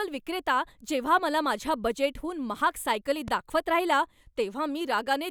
विक्रेता जेव्हा मला माझ्या बजेटहून महाग सायकली दाखवत राहिला तेव्हा मी रागाने